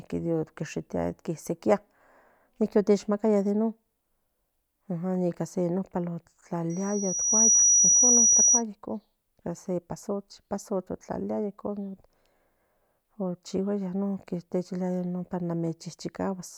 tekishitiaya quitsikia ne chekmatia in non tlaliaya icon tlacuaya pasotl clalilaya icon o chiguayi nonpal in chichikaguash